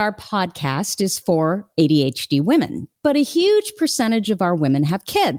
our podcast is for ADHD women, but a huge percentage of our women have kids,